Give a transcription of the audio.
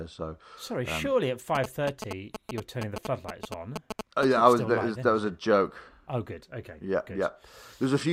So sorry, um, surely at five thirty you're turning the floodlights on. Oh yeah, I was, that, was that, was a joke. Oh good, okay, yeah, good. yeah. There's a few